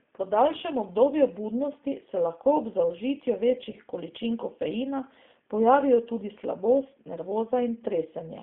Po daljšem obdobju budnosti se lahko ob zaužitju večjih količin kofeina pojavijo tudi slabost, nervoza in tresenje.